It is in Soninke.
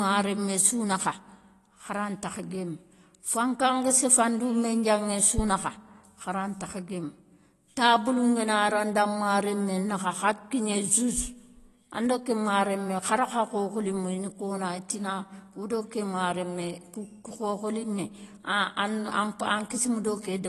maréné sou nakha, khara ntakha guémé. Fanka nga séfa ndo mindianŋéé sou nakha, khara ntakha guémé, tablou ngana ra marémé nakha, kha ga kigné juge, ando ké marémé, kar kha khokholinŋou ina kona itina odo ké marémé, kou khokholimé an kissima do ké